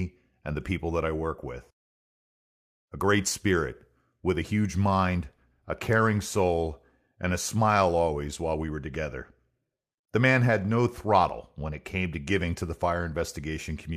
and the people that I work with. A great spirit, with a huge mind, a caring soul, and a smile always while we were together. The man had no throttle when it came to giving to the fire investigation